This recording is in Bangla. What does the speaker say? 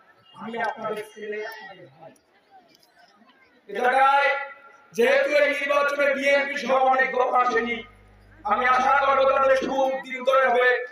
বিএনপি সহ অনেক দল আসেনি আমি আশা করবো তাদের সুখ দীর্ঘয় হবে